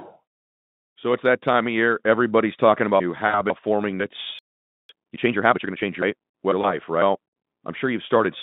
So it's that time of year. Everybody's talking about forming new habits. You change your habits, you're going to change your life, right? Well, I'm sure you've started